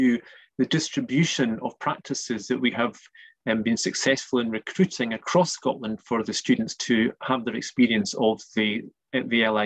you the distribution of practices that we have um, been successful in recruiting across Scotland for the students to have their experience of the, the